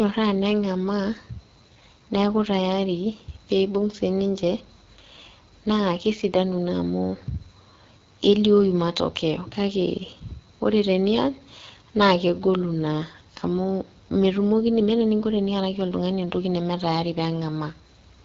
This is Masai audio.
neng'amaa neeku tayari peibung sininche naa kesidanu naa amu elioyu matokeo kake ore teniany naa kegolu naa amu metumokini meeta eninko iaraki oltung'ani entoki neme tayari peng'amaa.